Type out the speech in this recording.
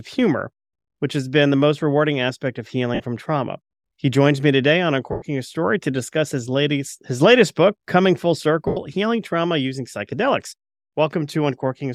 of humor, which has been the most rewarding aspect of healing from trauma. He joins me today on Uncorking a Story to discuss his latest his latest book, Coming Full Circle: Healing Trauma Using Psychedelics. Welcome to Uncorking a